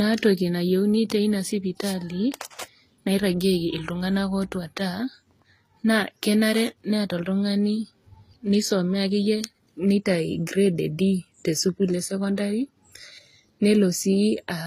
naa toki nayieuni teina sipitali, nairagieki iltung'ana ootuata, naa kenare neata oltung'ani neisome ake iyie neitayu grade e D te sukuul e sokondari, nelo sii